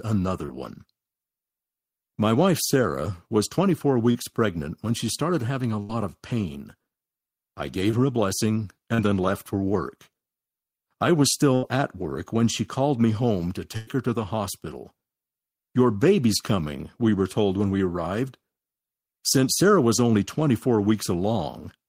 another one. My wife, Sarah, was 24 weeks pregnant when she started having a lot of pain. I gave her a blessing and then left for work. I was still at work when she called me home to take her to the hospital. Your baby's coming, we were told when we arrived. Since Sarah was only 24 weeks along,